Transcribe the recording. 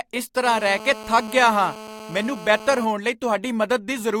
ਇਸ ਤਰ੍ਹਾਂ ਰਹਿ ਕੇ ਥੱਕ ਗਿਆ ਹਾਂ! ਮੈਨੂੰ ਬਿਹਤਰ ਹੋਣ ਲਈ ਤੁਹਾਡੀ ਮਦਦ ਦੀ